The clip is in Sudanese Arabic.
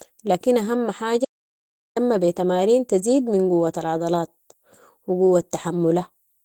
لكن اهم حاجة، يهتم بي تمارين تزيد من قوة العضلات و قوة تحملها،